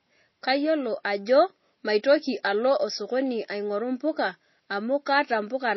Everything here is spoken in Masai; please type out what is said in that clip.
Kayiolo ajo, maitoki alo osokoni aing'oru mpuka, amu kaata mpuka